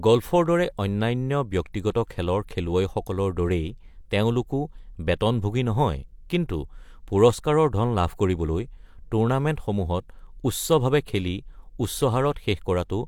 গ'ল্ফৰ দৰে অন্যান্য ব্যক্তিগত খেলৰ খেলুৱৈসকলৰ দৰেই তেওঁলোকো বেতনভোগী নহয়, কিন্তু পুৰস্কাৰৰ ধন লাভ কৰিবলৈ টুৰ্নামেণ্টসমূহত উচ্চভাৱে খেলি উচ্চ হাৰত শেষ কৰাটো